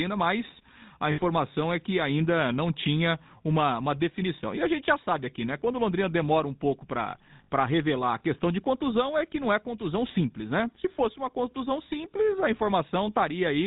mas a informação é que ainda não tinha uma, uma definição. E a gente já sabe aqui, né? Quando o Londrina demora um pouco para revelar a questão de contusão, é que não é contusão simples, né? Se fosse uma contusão simples, a informação estaria aí.